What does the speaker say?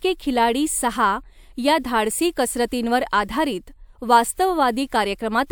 खिलाडी सहा या धाडसी कसरतींवर आधारित वास्तववादी कार्यक्रमातही